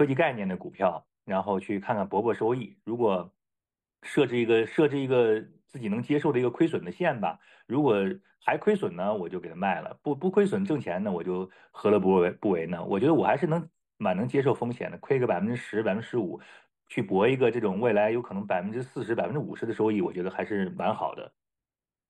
技概念的股票，然后去看看博博收益。如果设置一个设置一个自己能接受的一个亏损的线吧。如果还亏损呢，我就给它卖了；不不亏损挣钱呢，我就何乐不为不为呢？我觉得我还是能蛮能接受风险的，亏个百分之十、百分之十五，去搏一个这种未来有可能百分之四十、百分之五十的收益，我觉得还是蛮好的。